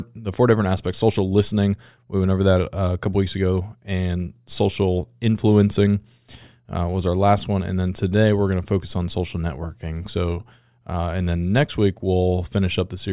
the four different aspects social listening we went over that uh, a couple weeks ago and social influencing uh, was our last one and then today we're going to focus on social networking so uh, and then next week we'll finish up the